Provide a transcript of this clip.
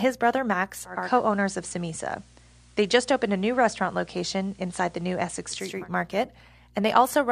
his brother Max are co owners of Samesa. They just opened a new restaurant location inside the new Essex Street Market, and they also